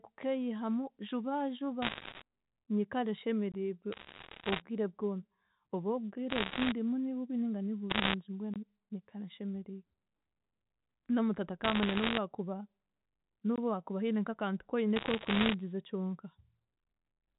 kukeyihamu jubajuba nyikare nshemerigwe obwire bwona oba obwire bwindimu nibubi ninga niburungi mbwenu aikare ashemeriigwe. N'omuntu atakaamanya n'obu waakuba n'obu waakuba hiine nk'akantu koine kokunyiigize kyonka